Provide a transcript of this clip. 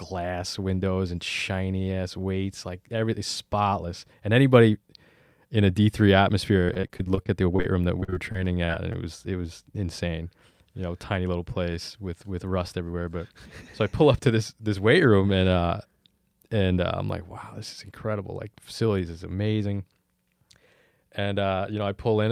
glass windows and shiny ass weights like everything spotless and anybody in a D3 atmosphere it could look at the weight room that we were training at and it was it was insane you know tiny little place with with rust everywhere. But so I pull up to this this weight room and uh and uh, I'm like, wow, this is incredible. Like facilities is amazing. And uh, you know, I pull in